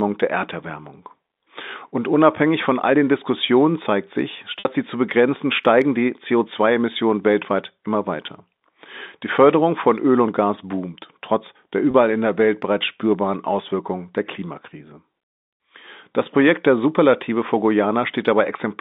der Erderwärmung. Und unabhängig von all den Diskussionen zeigt sich, statt sie zu begrenzen, steigen die CO2-Emissionen weltweit immer weiter. Die Förderung von Öl und Gas boomt, trotz der überall in der Welt bereits spürbaren Auswirkungen der Klimakrise. Das Projekt der Superlative vor Guyana steht dabei